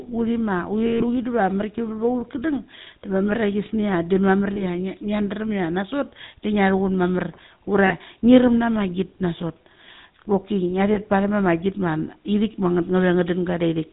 uthi ma uthi tlu deva marki va ut kadung da mamar ia gisnia da mamar ia ngia ngiadrumia na sot de ngethuchun mamar. Ura ngi threm na mo git na sot. Voki ngia thet parthem ama git ma ithik ma nget nga ve nga dun glanda ithik.